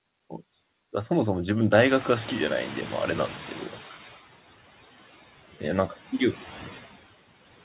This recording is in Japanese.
うですねそもそも自分大学が好きじゃないんで、まああれなんですけど、ね、なんか医療、